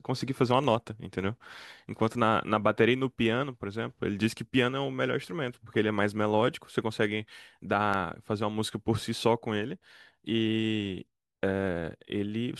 conseguir fazer uma nota, entendeu? Enquanto na, na bateria e no piano, por exemplo, ele diz que piano é o melhor instrumento, porque ele é mais melódico, você consegue dar, fazer uma música por si só com ele, e eh, ele,